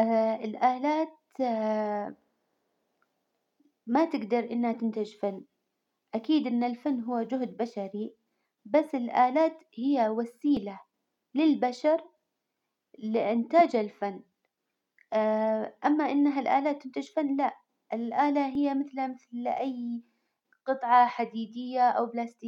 الآلات ما تجدر إنها تنتج فن، أكيد إن الفن هو جهد بشري، بس الآلات هي وسيلة للبشر لإنتاج الفن أما إنها الآلة تنتج فن لا، الآلة هي مثلها مثل أي قطعة حديدية أو بلاستيكية